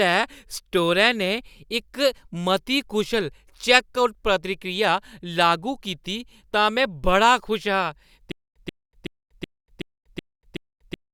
स्टोरै ने इक मती कुशल चैक्कआउट प्रक्रिया लागू कीती तां में बड़ा खुश हा